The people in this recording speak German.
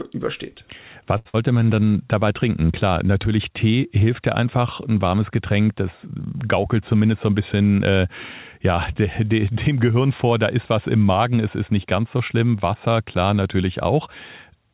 übersteht. Was sollte man dann dabei trinken? Klar, natürlich Tee hilft ja einfach, ein warmes Getränk, das gaukelt zumindest so ein bisschen äh, ja, de, de, dem Gehirn vor, da ist was im Magen, es ist nicht ganz so schlimm. Wasser, klar, natürlich auch.